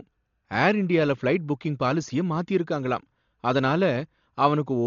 ஏர் இண்டியால flight booking பாலிசிய மாத்திருக்காங்களாம், அதுனால அவனுக்கு